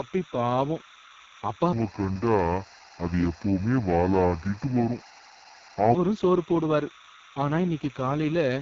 Puppy பாவம்! அப்பாவ கண்டா அது எப்பவுமே வாலாட்டிட்டு வரும், அவரும் சோறு போடுவாரு, ஆனா இன்னிக்கு காலைல